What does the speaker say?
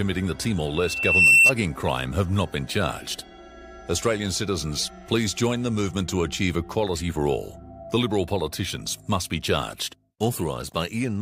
committing the Timor-Leste government bugging crime have not been charged. Australian citizens, please join the movement to achieve equality for all. The Liberal politicians must be charged. Authorised by Ian